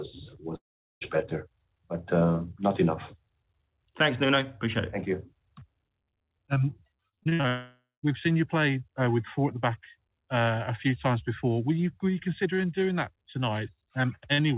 was was much better, but uh, not enough. Thanks, Nuno. Appreciate it. Thank you. Um, Nuno, we've seen you play uh, with four at the back uh, a few times before. Were you were you considering doing that tonight um, anyway,